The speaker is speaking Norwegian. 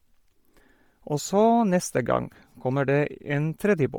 Og så, neste gang kommer det en tredje